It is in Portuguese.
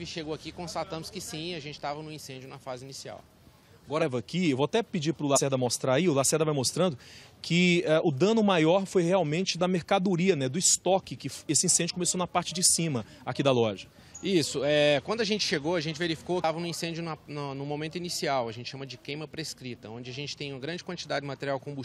e chegou aqui e constatamos que sim, a gente estava no incêndio na fase inicial. Agora, observa aqui, eu vou até pedir para o Lacerda mostrar aí, o Lacerda vai mostrando, que eh, o dano maior foi realmente da mercadoria, né, do estoque, que esse incêndio começou na parte de cima aqui da loja. Isso. É, quando a gente chegou, a gente verificou estava um incêndio na, no, no, momento inicial, a gente chama de queima prescrita, onde a gente tem uma grande quantidade de material